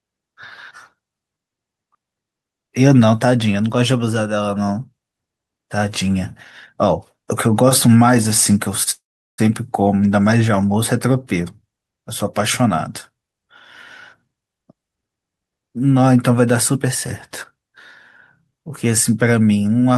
eu não, tadinha, eu não gosto de abusar dela, não. Tadinha. Ó, o que eu gosto mais, assim, que eu sempre como, ainda mais de almoço, é tropeiro. Eu sou apaixonado. Não, então vai dar super certo. Porque, assim, pra mim, um